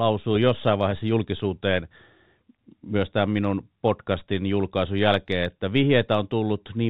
lausui jossain vaiheessa julkisuuteen myös tämän minun podcastin julkaisun jälkeen, että vihjeitä on tullut niin